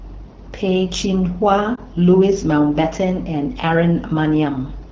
Peh Chin Hua Louis Mountbatten and Aaron Maniam